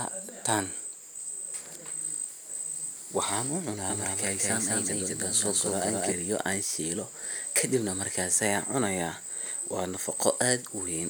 Waxan ucuno markey san ey tahdo in an soguro an kariyo an shilo kkadibna markas ayan cunaya, wa nafaqo ad uween